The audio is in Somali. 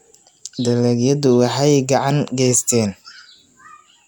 Dalagyadu waxay gacan ka geystaan ??ilaalinta noolaha.